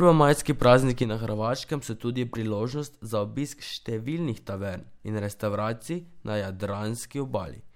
Prvomajski prazniki na Hrvaškem so tudi priložnost za obisk številnih tavern in restavracij na jadranski obali.